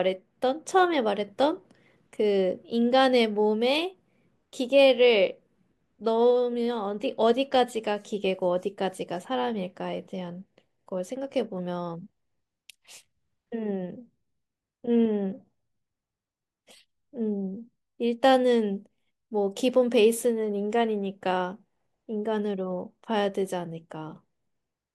말했던, 처음에 말했던 그 인간의 몸에 기계를 넣으면 어디, 어디까지가 기계고 어디까지가 사람일까에 대한 걸 생각해 보면, 음, 음, 음. 일단은 뭐 기본 베이스는 인간이니까 인간으로 봐야 되지 않을까.